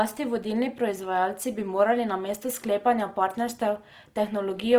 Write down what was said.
Zlasti vodilni proizvajalci bi morali namesto sklepanja partnerstev tehnologijo